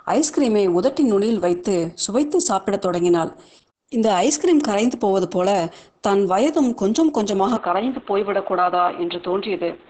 ஐஸ்கிரீமை உதட்டின் நுனியில் வைத்து சுவைத்து சாப்பிடத் தொடங்கினாள் இந்த ஐஸ்கிரீம் கரைந்து போவது போல தன் வயதும் கொஞ்சம் கொஞ்சமாக கரைந்து போய்விடக்கூடாதா என்று தோன்றியது